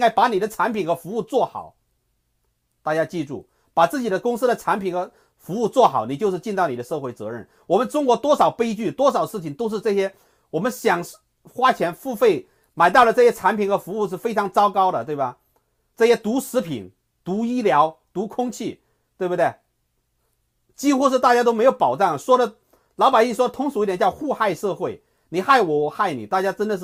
该把你的产品和服务做好。大家记住。把自己的公司的产品和服务做好，你就是尽到你的社会责任。我们中国多少悲剧、多少事情，都是这些我们想花钱付费买到的这些产品和服务是非常糟糕的，对吧？这些毒食品、毒医疗、毒空气，对不对？几乎是大家都没有保障。说的，老百姓说通俗一点叫“互害社会”，你害我，我害你，大家真的是